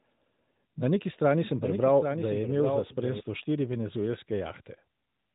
Na neki strani sem prebral, da je imel za spremstvo štiri venezuelske jahte.